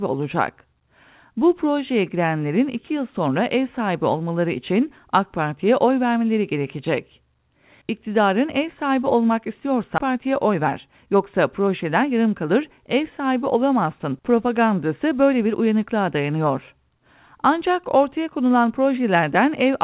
olacak. Bu projeye girenlerin 2 yıl sonra ev sahibi olmaları için AK Parti'ye oy vermeleri gerekecek. İktidarın ev sahibi olmak istiyorsan Parti'ye oy ver. Yoksa projeler yarım kalır, ev sahibi olamazsın. Propagandası böyle bir uyanıklığa dayanıyor. Ancak ortaya konulan projelerden ev